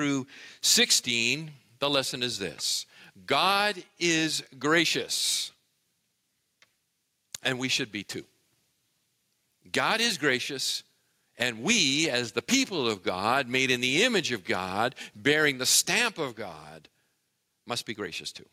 through 16, the lesson is this God is gracious, and we should be too. God is gracious, and we, as the people of God, made in the image of God, bearing the stamp of God, must be gracious to.